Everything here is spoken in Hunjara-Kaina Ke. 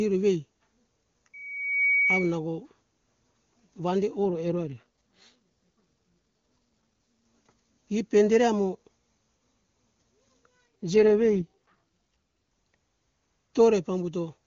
hero wei awo nango wande oro erore e pendere amo jerewei tore pambuto